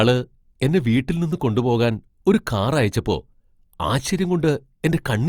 എന്നെ വീട്ടിൽ നിന്ന് കൊണ്ടുപോകാൻ ഒരു കാർ അയച്ചപ്പോ ആശ്ചര്യം കൊണ്ട് എന്റെ കണ്ണ്